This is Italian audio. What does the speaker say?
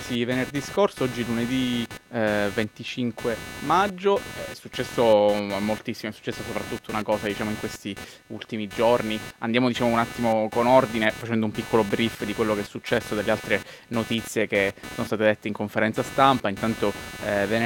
presi venerdì scorso, oggi lunedì eh, 25 maggio, è successo moltissimo, è successa soprattutto una cosa diciamo in questi ultimi giorni, andiamo diciamo un attimo con ordine facendo un piccolo brief di quello che è successo, delle altre notizie che sono state dette in conferenza stampa, intanto eh,